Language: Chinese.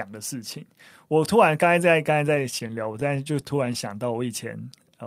的事情。我突然刚才在刚才在闲聊，我在就突然想到，我以前哦，